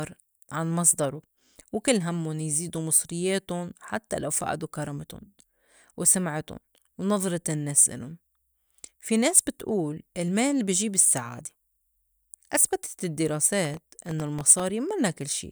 عن مصدرو وكل همُّن يزيدوا مصرياتُن حتّى لو فأدو كارمتن وسِمعتُن ونظرت النّاس إلُن. في ناس بتقول المال بي جيب السّعادة، أسبتت الدّراسات إنّو المصاري منّا كل شي